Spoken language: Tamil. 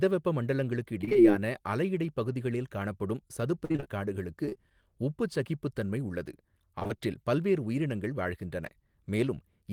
மிதவெப்ப மண்டலங்களுக்கிடையேயான அலையிடைப் பகுதிகளில் காணப்படும் சதுப்புநிலக் காடுகளுக்கு உப்புச் சகிப்புத்தன்மை உள்ளது, அவற்றில் பல்வேறு உயிரினங்கள் வாழ்கின்றன, மேலும்